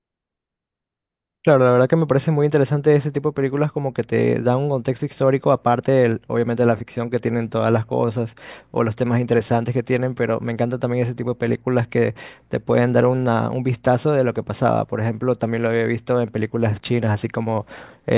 Claro, la verdad que me parece muy interesante ese tipo de películas como que te dan un contexto histórico aparte del, obviamente, de la ficción que tienen todas las cosas o los temas interesantes que tienen, pero me encanta también ese tipo de películas que te pueden dar una, un vistazo de lo que pasaba. Por ejemplo, también lo había visto en películas chinas, así como eh,